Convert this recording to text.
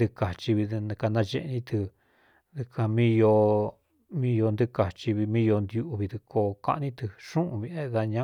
ntɨɨ kachi vi dɨ n kānaceꞌní tɨ dɨ kan mí míi ntɨɨ kachi v míi ntiuꞌvi dɨ koo kaꞌní tɨ xúꞌūn vꞌ é da ña